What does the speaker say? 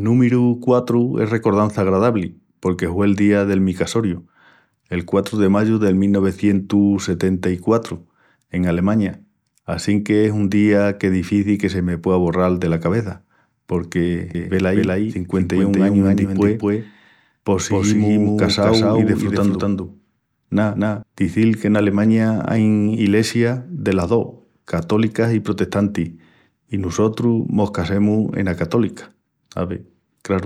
númiru quatru es recordança agradabli porque hue'l día del mi casoriu, el quatru de mayu del mil nuevicientus i setenta-i-quatru en Alemaña assínque es un día que difici que se me puea borral dela cabeça porque, velaí, cinqüenta-i-un añus endispués, pos siguimus casaus i desfrutandu. Na, dizil que en Alemaña ain ilesias delas dos, católicas i protestantis i nusotrus mos casemus ena católica, ave, craru.